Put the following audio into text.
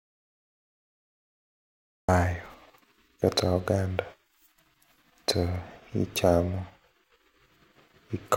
olayo kata oganda to ichamo,